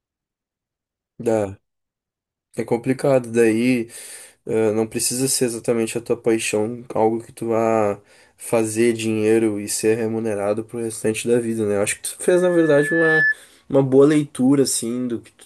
Dá. É complicado daí. Eh, Não precisa ser exatamente a tua paixão, algo que tu vá fazer dinheiro e ser remunerado pro restante da vida, né? Eu acho que tu fez, na verdade, uma, uma boa leitura, assim, do que tu